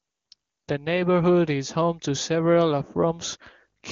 The neighborhood is home to several of Rome's